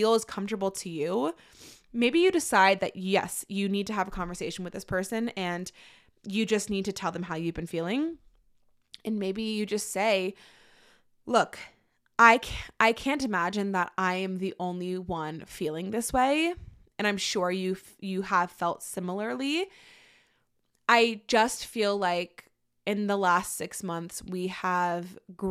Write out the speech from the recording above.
feels comfortable to you maybe you decide that yes, you need to have a conversation with this person and you just need to tell them how you've been feeling. And maybe you just say, look, I, I can't imagine that I am the only one feeling this way. And I'm sure you you have felt similarly. I just feel like in the last six months, we have